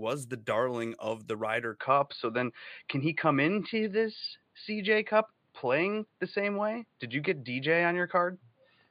was the darling of the Ryder Cup. So then, can he come into this CJ Cup playing the same way? Did you get DJ on your card?